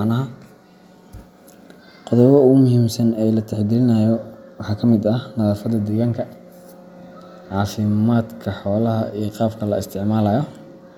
caanaha. Qodobada ugu muhiimsan ee la tixgelinayo waxaa ka mid ah nadaafadda deegaanka, caafimaadka xoolaha, iyo qalabka la isticmaalayo.